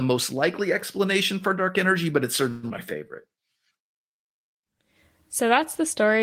most likely explanation for dark energy, but it's certainly my favorite. So that's the story